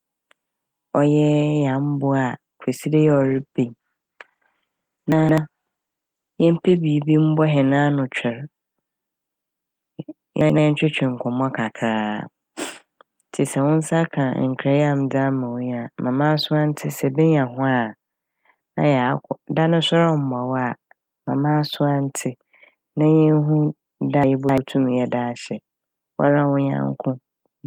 ɔyɛ Nyame boa a Kwasida yi ɔreba yi na yɛmpɛ biribi mbɔ hɛn ano twɛr na yɛntwetwe nkɔmmɔ kakra a. Ntsi sɛ wo nsa ka nkra yi a medze ama wo yi ma m'asowa ntse sɛ ebenya ho na yɛakɔ. Da no so rommboa wo a ma m'asowa ntse na yenhu da a yebotum yɛde ahyɛ. Wara wo nyɛnko